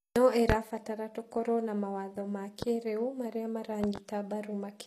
No, ĩrabatara tũkorwo na mawatho ma kĩrĩu marĩa maranyita mbaru makinya